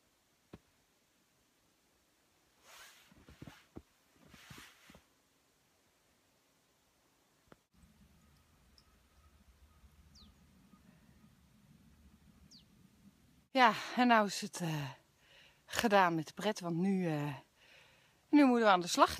Ja, en nou is het eh, gedaan met de pret, want nu, eh, nu moeten we aan de slag.